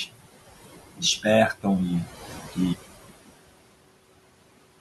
despertam e, e